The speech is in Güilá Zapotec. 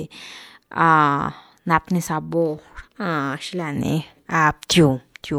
nap ni sabor xila ni btywn-btywn